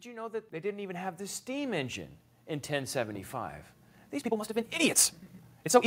you know that they didn't even have the steam engine in 1075? These people must have been idiots. It's so